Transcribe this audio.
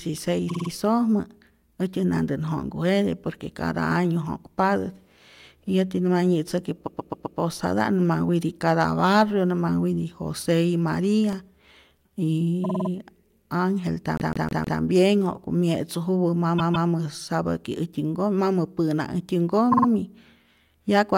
diciseis'ojmä, äjtyät nantän jo'nhkujete por que cada año jo'kpatät, y yäti nä manh nyi'tzäki posada' nä manh witi cada barrio, nä manh witi josé y maría, y angel tambien wa'ku mye'tzu juwä mamä sapäki äjtyä nkomi mamä pä'naj äjtyä nkomi, ya